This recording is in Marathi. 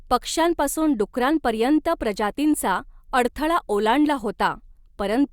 पक्ष्यांपासून डुकरांपर्यंत प्रजातींचा अडथळा ओलांडला होता परंतु